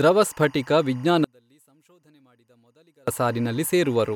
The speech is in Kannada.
ದ್ರವ ಸ್ಫಟಿಕ ವಿಜ್ಞಾನದಲ್ಲಿ ಸಂಶೊಧನೆ ಮಾಡಿದ ಮೊದಲಿಗರ ಸಾಲಿನಲ್ಲಿ ಸೇರುವರು.